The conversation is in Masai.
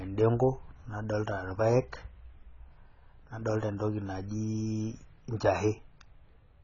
endeng'u, nadolta irpaek, nadolta entoki naji njahe.